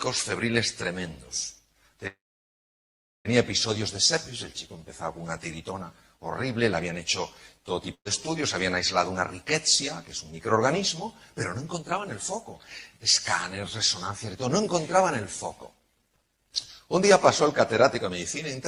picos febriles tremendos. Tenía episodios de sepsis, el chico empezaba con una tiritona horrible, le habían hecho todo tipo de estudios, habían aislado una rickettsia, que es un microorganismo, pero no encontraban el foco. Escáneres, resonancia y todo, no encontraban el foco. Un día pasó el catedrático de medicina